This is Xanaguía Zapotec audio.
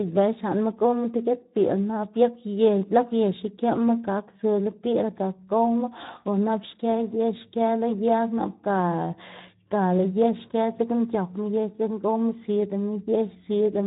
bela xlaꞌnma gowma ti giat biꞌl nap yag yë, blag yex ikeꞌma gak tsu lo biꞌl gak gowma o nap xkë yex xkë lo yag nap ga ga lëꞌ yex kë dzekna c̲h̲apma yex dzekna gowma zidama yex zidama.